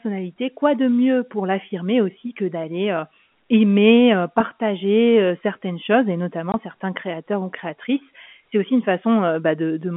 personnalité, quoi de mieux pour l'affirmer aussi que d'aller euh, aimer, euh, partager certaines choses et notamment certains créateurs ou créatrices. C'est aussi une façon bah, de,